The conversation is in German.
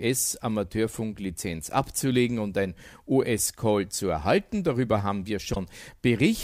US-Amateurfunklizenz abzulegen und ein US-Call zu erhalten. Darüber haben wir schon berichtet.